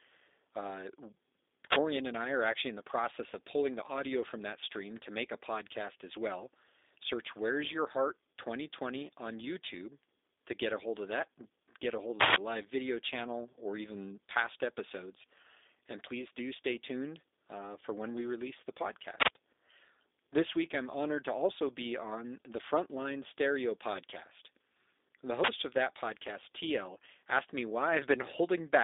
Uh, Torian and I are actually in the process of pulling the audio from that stream to make a podcast as well. Search Where's Your Heart 2020 on YouTube to get a hold of that, get a hold of the live video channel or even past episodes. And please do stay tuned uh, for when we release the podcast. This week, I'm honored to also be on the Frontline Stereo podcast. The host of that podcast, TL, asked me why I've been holding